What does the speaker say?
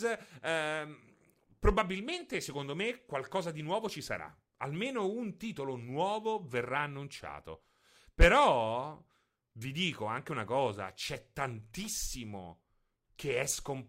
ehm, probabilmente, secondo me, qualcosa di nuovo ci sarà. Almeno un titolo nuovo verrà annunciato. Però vi dico anche una cosa, c'è tantissimo che è scomparso